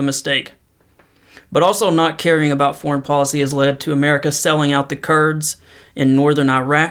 mistake. But also, not caring about foreign policy has led to America selling out the Kurds in northern Iraq,